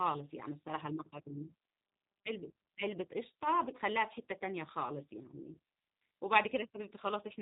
خالص يعني الصراحه المكرونه علبه علبه قشطه بتخليها في حته تانية خالص يعني وبعد كده يا حبيبتي خلاص احنا